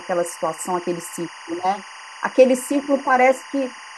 àquela situação, aquele ciclo, né? Aquele ciclo parece que a